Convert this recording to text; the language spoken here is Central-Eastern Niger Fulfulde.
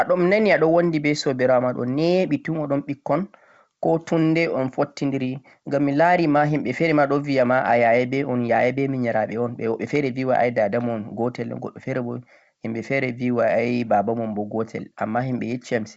mi nani a ɗo wonndi be soobiraawo ma ɗo ne'ɓi tun on ɗon ɓikkoy, ko tun nday un fottidiri?, ngam mi laari ma himɓe feere ma ɗo biya a yaya be miyiraaɓe un, woɓɓe feere bo bi ay dada mon gootel un, himɓe feere bi bo baaban mon bo gootel, ammaa himɓe yecci yam